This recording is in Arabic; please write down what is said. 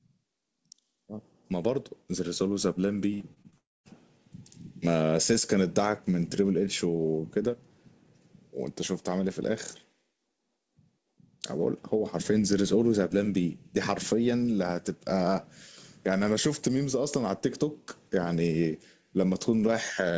آه، ما برضه there is always a plan B سيس كان ادعك من تريبل اتش وكده وانت شفت عمل ايه في الاخر أنا بقول هو حرفيا there is always a plan B دي حرفيا اللي هتبقى يعني انا شفت ميمز اصلا على التيك توك يعني لما تكون رايح